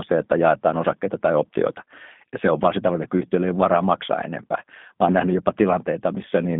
se, että jaetaan osakkeita tai optioita. Ja se on vaan sitä varten, kun yhtiöllä ei ole varaa maksaa enempää. Mä oon nähnyt jopa tilanteita, missä niin,